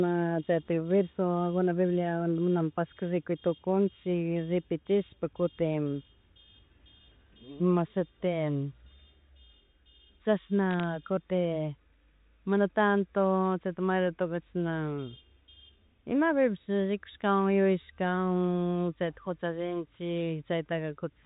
ima chaytik versoku bibliakuna pashkarikuytunchik repetishpa kutin, imashuti, chashna kutin mana tanto chayta may ratokunaka chishna ima pipish rikushkawan yuyashkawan chayta juchallinchik chaytaka kutin